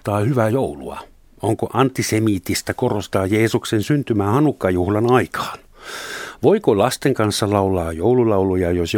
hyvää joulua? Onko antisemiitistä korostaa Jeesuksen syntymää hanukkajuhlan aikaan? Voiko lasten kanssa laulaa joululauluja, jos